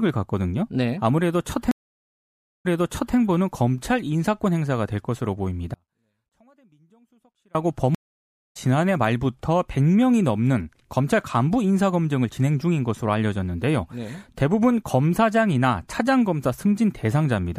갔거든요. 네. 아무래도 첫 행보는 검찰 인사권 행사가 될 것으로 보입니다. 법무부가 지난해 말부터 100명이 넘는 검찰 간부 인사 검증을 진행 중인 것으로 알려졌는데요. 네. 대부분 검사장이나 차장 검사 승진 대상자입니다.